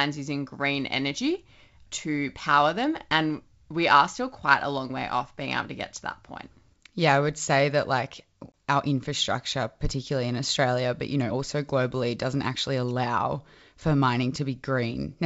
using green energy to power them. And we are still quite a long way off being able to get to that point. Yeah, I would say that like our infrastructure, particularly in Australia, but you know, also globally, doesn't actually allow for mining to be green